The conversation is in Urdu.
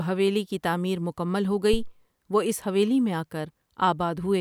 حویلی کی تعمیر مکمل ہو گئی وہ اس حویلی میں آکر آباد ہوئے